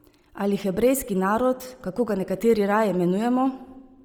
Ali hebrejski narod, kako ga nekateri raje imenujemo?